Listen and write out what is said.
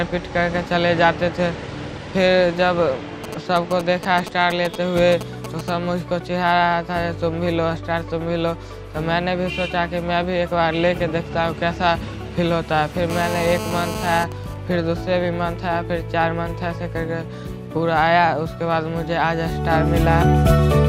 मारपीट करके चले जाते थे फिर जब सबको देखा स्टार लेते हुए तो सब मुझको चिहा रहा था तुम भी लो स्टार तुम भी लो तो मैंने भी सोचा कि मैं भी एक बार ले कर देखता हूँ कैसा फील होता है फिर मैंने एक मंथ था फिर दूसरे भी मंथ था फिर चार मंथ ऐसे करके पूरा आया उसके बाद मुझे आज स्टार मिला